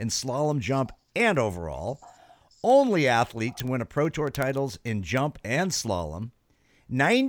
in slalom, jump, and overall, only athlete to win a Pro Tour titles in jump and slalom.